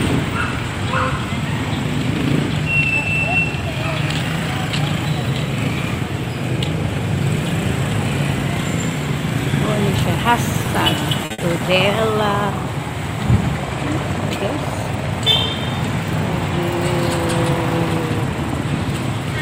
Okay. Ano hashtag Tudela